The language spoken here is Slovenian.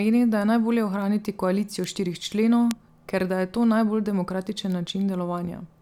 meni, da je najbolje ohraniti koalicijo štirih členov, ker da je to najbolj demokratičen način delovanja.